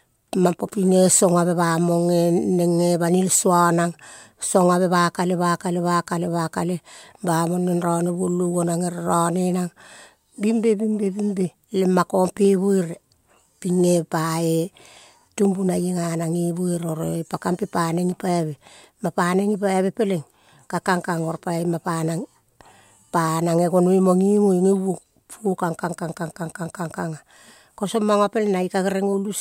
Mam po ping eh. Song ave bamong e neng eh baniel soa neng, song ave bamong e neng eh baniel soa neng, song ave pa kalae va kale va-kale ba mong neng rone voloi onang ere rone nang bing be, bing be, bing be lem ma kong pe buere ping eh. Pa-eh tumbunaie ka-nang ge buere oro eh pa-kam pe paneng gi-paive ma paneng gipave peleng, kakang kang oro pa emma panang, panang gegonoi mo giemoi ge-uong puo, kang kang, kang, kang, kang, kang, kang, kang. Eh. Ko-song mango peleng nang ge ka gerel go lusil